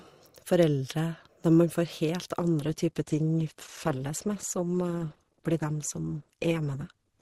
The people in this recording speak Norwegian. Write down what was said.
foreldre, dem man får helt andre type ting fp felles med, som blir dem som er med deg